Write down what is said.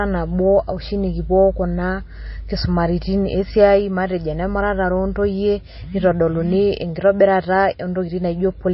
nabo oshi nikipuo kuna kisumaritin esiai , matejo ene muratare ontoyie , nitodoluni enkitobirata ontokitin naijo